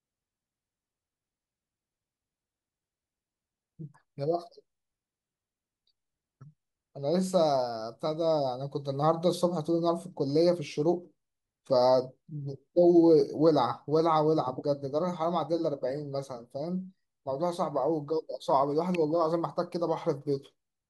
يا بخت أنا لسه بتاع ده أنا كنت النهارده الصبح طول النهار في الكلية في الشروق فالجو ولع ولع ولع بجد درجة الحرارة معدية ال 40 مثلا فاهم الموضوع صعب أوي الجو بقى صعب الواحد والله العظيم محتاج كده بحر في بيته